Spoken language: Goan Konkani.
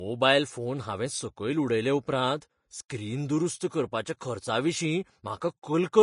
मोबायल फोन हांवें सकयल उडयले उपरांत स्क्रीन दुरुस्त करपाच्या खर्चाविशीं म्हाका कलकल